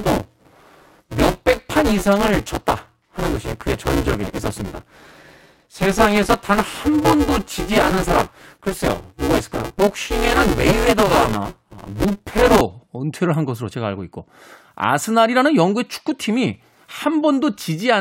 구단도 몇백 판 이상을 졌다 하는 것이 그의 전적에 있었습니다. 세상에서 단 한 번도 지지 않은 사람 글쎄요 누가 있을까요? 복싱에는 메이웨더가 아마 아, 무패로 은퇴를 한 것으로 제가 알고 있고 아스날이라는 영국의 축구팀이 한 번도 지지